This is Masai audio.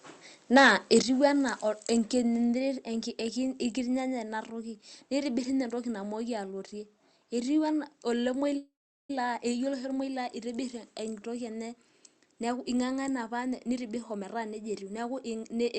naa ekirnyanye ena toki. neitibir ninye entoki namooki alotie. Ore ninye olmoilaa eingangane apa ometaa neija etiu, neaku